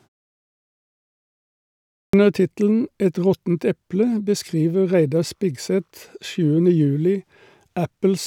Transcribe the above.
Under tittelen "Et råttent eple" beskriver Reidar Spigseth 7. juli Apples